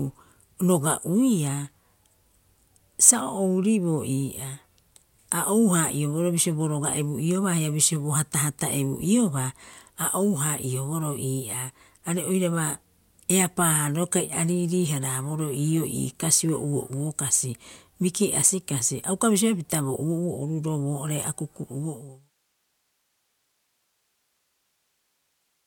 roga'uia sa o ouriboo ii'aa a ouhaa'ioboroo bisio bo roga ebu'iobaa haia bisio bo hatahata ebu'iobaa a ou- haa'ioboroo ii'aa. Are oiraba eapaa- haaraaroo kai ariirii- haraaboroo ii'oo ii kasio uo'uo kasi, biki'asi kasi a uka bisioea pita bo uo'uo oruroo boo'ore a kuku uo'uo, boikiro, a oiraba huku- areeroo hoiko'i oo'ore hiruato